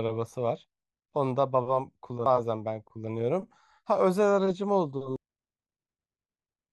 arabası var. Onu da babam kullanıyor bazen ben kullanıyorum. Ha özel aracım olduğunda,